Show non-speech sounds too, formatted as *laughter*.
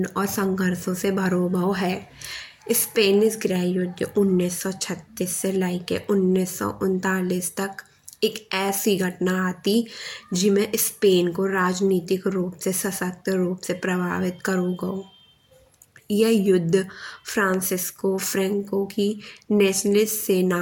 और संघर्षन से भरो भाव है। स्पेनिस गृहयुद्ध उन्नीस सौ छत्तीस से लैके उन्नीस सौ उन्तालीस तक एक ऐसी घटना हती। जिमे स्पेन को राजनीतिक रूप से सशक्त रूप से प्रभावित करो गाओ। यह युद्ध फ्रांसिस्को फ्रेंको की *unintelligible* सेनाओ